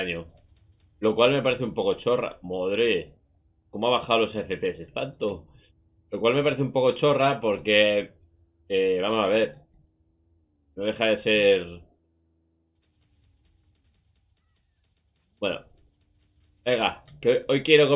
daño. Lo cual me parece un poco chorra. Madre, ¿cómo ha bajado los FPS tanto? Lo cual me parece un poco chorra porque... Eh, vamos a ver. No deja de ser... Bueno. Venga, hoy quiero